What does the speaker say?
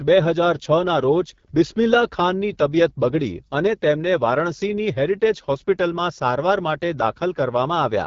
બે હજાર છ ના રોજ, બિસ્મિલ્લાહ ખાનની તબિયત બગડી અને તેમને વારાણસીની હેરિટેજ હોસ્પિટલમાં સારવાર માટે દાખલ કરવામાં આવ્યા.